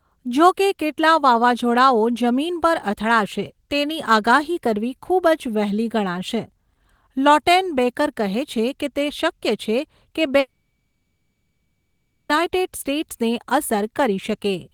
જો કે કેટલા વાવાઝોડાઓ જમીન પર અથડાશે તેની આગાહી કરવી ખૂબ જ વહેલી ગણાશે, લૌટેનબેકર કહે છે કે તે શક્ય છે કે યુનાઇટેડ સ્ટેટ્સને અસર કરી શકે.